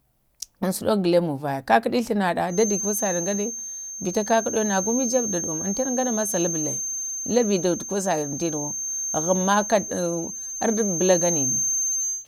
amsuəo ko ghulaŋ kakuɗə flənaɗa da dadə kosaya nŋana, vita kakudo gweme jabe da ɗamo, intanə ganama sa lubulayin, laɓe dodo kosaya intananwo əe maka ardi bala ŋganə